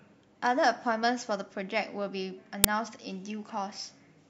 other appointments for the project will be announced in due course